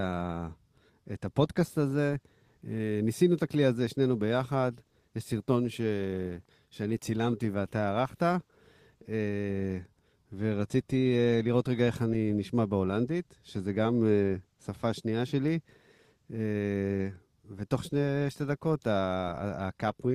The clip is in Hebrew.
ה, את הפודקאסט הזה. אה, ניסינו את הכלי הזה שנינו ביחד. יש סרטון ש, שאני צילמתי ואתה ערכת, אה, ורציתי אה, לראות רגע איך אני נשמע בהולנדית, שזה גם שפה שנייה שלי. ותוך שני, שתי דקות, הקאפווינג,